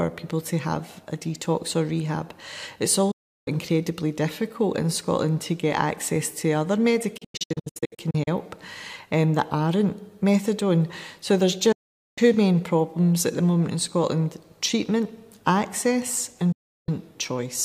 people to have a detox or rehab. It's also incredibly difficult in Scotland to get access to other medications that can help. Um, that aren't methadone. So there's just two main problems at the moment in Scotland: treatment access and treatment choice.